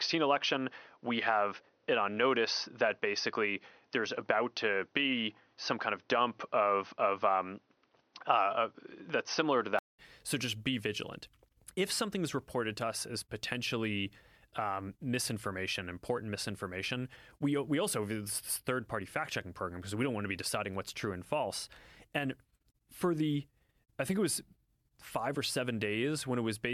election. We have it on notice that basically there's about to be some kind of dump of of um, uh, uh, that's similar to that. So just be vigilant. If something is reported to us as potentially um, misinformation, important misinformation. We we also have this third party fact checking program because we don't want to be deciding what's true and false. And for the, I think it was five or seven days when it was